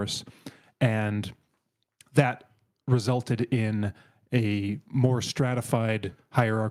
and that resulted in a more stratified